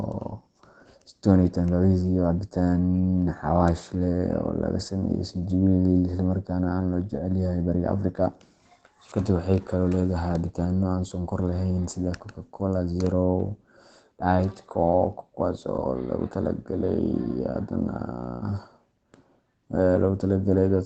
Stoney Tangawizi oo ah cabitaan xawaash leh oo laga sameeyay sinjibiil, islamarkaana aad loo jecel yahay bariga Afrika. Shirkaddu waxay kaloo leedahay cabitaanno aan sonkor lahayn sida Coca-Cola Zero iyo Diet Coke, kuwaas oo loogu talagalay dadka